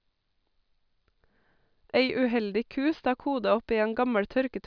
Ei uheldig ku stakk hodet opp i en gammel